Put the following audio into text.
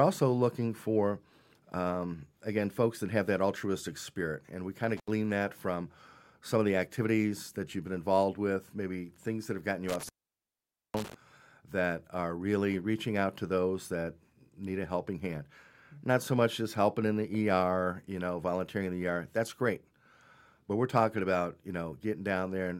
also looking for, um, again, folks that have that altruistic spirit. And we kind of glean that from some of the activities that you've been involved with, maybe things that have gotten you that are really reaching out to those that need a helping hand. Not so much just helping in the ER, you know, volunteering in the ER. That's great. But we're talking about, you know, getting down there and,